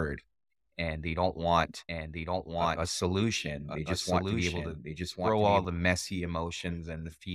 and they don't want a, a solution. They just want to be able to throw all the messy emotions and the